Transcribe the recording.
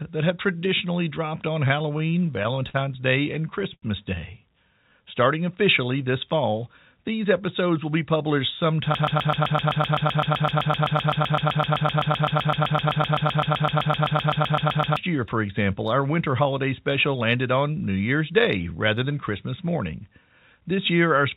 that have traditionally dropped on Halloween, Valentine's Day, and Christmas Day. Starting officially this fall, these episodes will be published sometime Last year, for example, our winter holiday special landed on New Year's Day rather than Christmas morning. This year, our